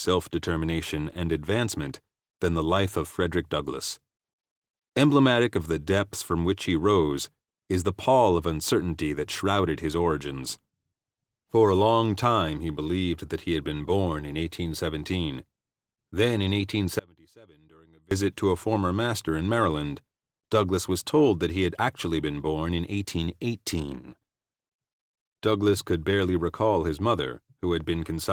self determination and advancement than the life of Frederick Douglass. Emblematic of the depths from which he rose is the pall of uncertainty that shrouded his origins. For a long time, he believed that he had been born in 1817 then, in 1877, visit to a former master in Maryland, Douglass was told that he had actually been born in 1818. Douglass could barely recall his mother, who had been consigned